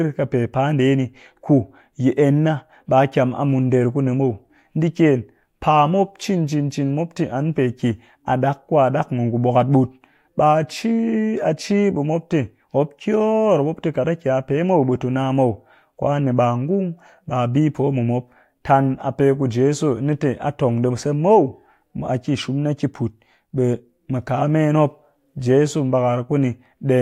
pe paa ndee ni ku yi en na ɓa kyam a mun nder ku ni muw. ɗii kyen paa mop cin cin mop te an pe ki a ɗak mu ngu bwakat ɓut, ɓa ci a ci ɓe mop te mop kyor mop te kat a ki a pe muw ɓe tu nna muw, kwan ni ɓa ngun ɓa bi poo mu mop, tan a pe ku jeso te a tong ɗii muw, a ki shum na ki put ɓe mu kaa meen mop jeso mbakar ku ni den